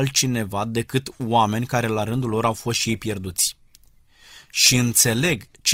altcineva decât oameni care la rândul lor au fost și ei pierduți. Și înțeleg ce